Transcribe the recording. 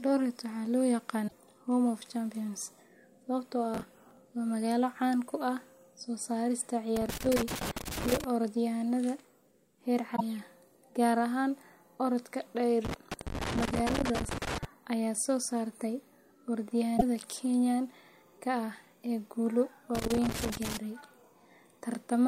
Eldoret waxaa loo yaqaan Home of Champions sababtoo ah waa magaalo caan ku ah soo saarista ciyaartoy iyo orodyahanada heer ah, gaar ahaan orodka dheer. Magaaladaas ayaa soo saartay orodyahanada Kenyanka ah ee guulo waaweyn ka gaaray tartamada